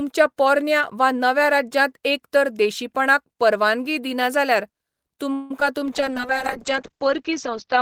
तुमच्या पोरन्या वा नव्या राज्यांत एक तर देशीपणाक परवानगी दिना जाल्यार, तुमकां तुमच्या नव्या राज्यांत परकी संस्था